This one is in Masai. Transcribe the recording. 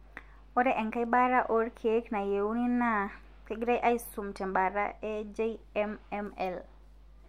Ore enkae baata olkeek nayieuni na kengirae aisum te mbaata e JMML.